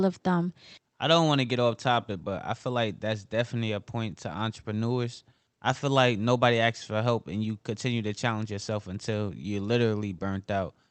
of thumb. I don't want to get off topic, but I feel like that's definitely a point to entrepreneurs. I feel like nobody asks for help and you continue to challenge yourself until you're literally burnt out.